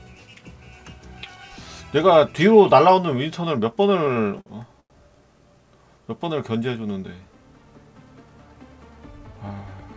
내가 뒤로 날라오는 윈턴을 몇 번을 몇 번을 견제해 줬는데 아...